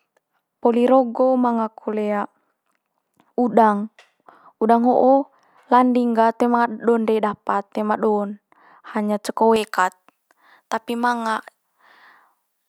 poli rogo manga kole udang. Udang ho'o landing gah toe manga donde dapat toe ma do'n hanya ce koe kat. Tapi manga